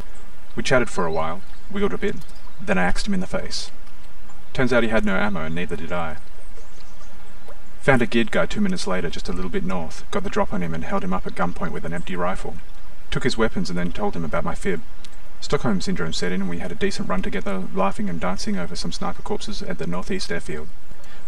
We chatted for a while, wiggled a bit, then I axed him in the face. Turns out he had no ammo and neither did I. Found a geared guy two minutes later, just a little bit north, got the drop on him and held him up at gunpoint with an empty rifle. Took his weapons and then told him about my fib. Stockholm Syndrome set in and we had a decent run together, laughing and dancing over some sniper corpses at the northeast airfield.